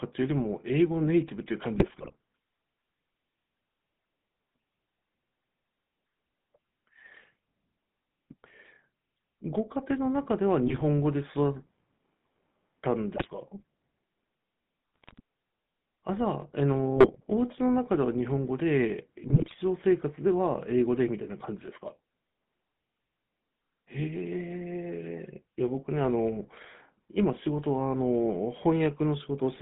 かというよりも、英語ネイティブという感じですかご家庭の中では日本語で育ったんですかあ、じゃあ、あの、お家の中では日本語で、日常生活では英語でみたいな感じですかへえ。いや、僕ね、あの、今仕事は、あの、翻訳の仕事をし